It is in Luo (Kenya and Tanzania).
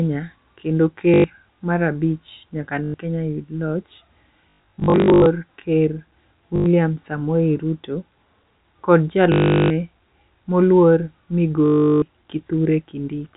kenya kendo ker mar abich nyaka kenya yud loch moluor ker wiliam Samoei Ruto kod jalupne moluor migosi kithure Kindiki.